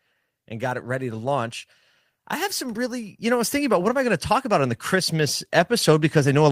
and got it ready to launch. I have some really, you know, I was thinking about what am I going to talk about on the Christmas episode because I know a lot of